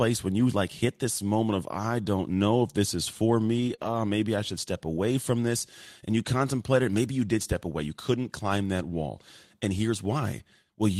place when you like hit this moment of, I don't know if this is for me. Uh, maybe I should step away from this. And you contemplated, maybe you did step away. You couldn't climb that wall. And here's why. Well,